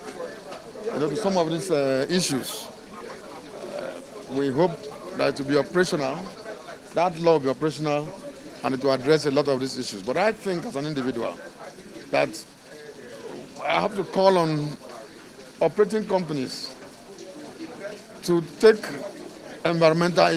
you know, to some of these uh, issues. We hope that it will be operational, that law will be operational, and it will address a lot of these issues. But I think as an individual that I have to call on operating companies to take environmental